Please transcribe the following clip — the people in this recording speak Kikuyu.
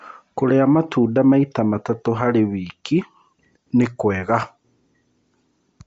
Kũrĩa matũnda maĩta matatũ harĩ wĩkĩ nĩkwega